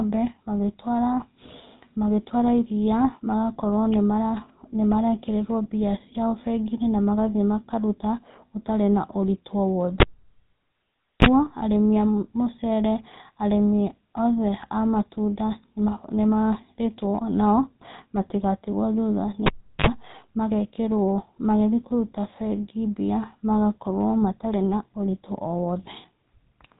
ngombe magĩtwara, magĩtwara iria magakorwo nĩ marekĩrĩrwo mbia ciao bengi-inĩ, na magathiĩ makaruta gũtarĩ na ũritũ o wothe, ũguo arĩmi a mũcere, arĩmi othe a matunda nĩmerĩtwo o nao matigatigwo na thutha, magekĩrwo, magĩthiĩ kũruta bengi mbia magakorwo matarĩ na ũritũ o wothe.